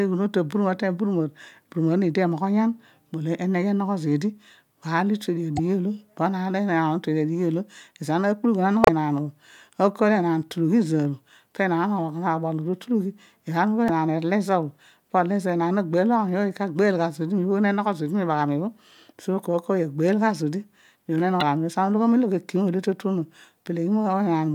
aghunotu aburumor aburumor odi needi emoghon mulo eneghe enogho zeedi par olo utue dio odigh olo, bebe apu olu enaan otuedio adighi olo ezo bho ana na akpulughu na nogho enaan obho no kol enaan tulighi ze zoor pe naan obol oru o tulughi ezo ama ava molo enaan katulughi zeena obho pezo odi ta tulughi na kamem kamen so, kooy agheel gha zodi maar olo na nogho ihaghani, suo ana uloghom ughol ekima olo to tu onuma, peleghi zodi enaan